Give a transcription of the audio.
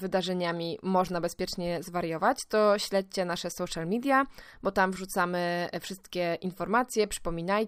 wydarzeniami, można bezpiecznie zwariować, to śledźcie nasze social media, bo tam wrzucamy wszystkie informacje, przypominajki.